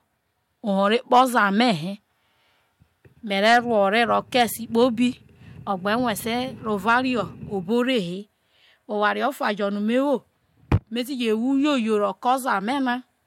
oho re kpe oza me he mere rue ore ro he mere rue ore ro kei esi kpoli ogbe ruesi ro ova rio obo ore he oware ofa jo me wo me ti je wo uyo yo ro ke oza me na